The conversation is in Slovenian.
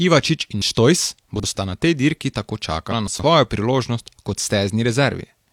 Ivačič in Štojs bosta na tej dirki tako čakala na svojo priložnost kot stezni rezervi.